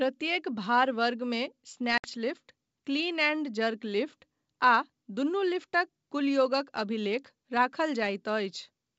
प्रत्येक भार वर्गमे snatch lift, clean and jerk lift आ दुनू लिफ्टक कुल योगक अभिलेख राखल जाइत अछि।